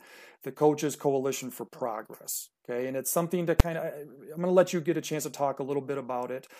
the Coaches Coalition for Progress. Okay, and it's something to kind of, eh, I'm going to let you get a chance to talk a little bit about it,